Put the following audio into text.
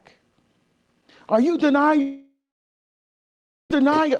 Are you denying denying it?